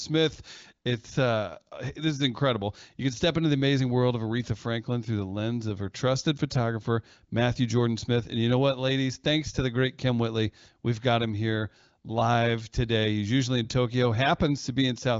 Smith. It's uh, this is incredible. You can step into the amazing world of Aretha Franklin through the lens of her trusted photographer Matthew Jordan Smith. And you know what, ladies? Thanks to the great Kym Whitley, we've got him here live today. He's usually in Tokyo, happens to be in South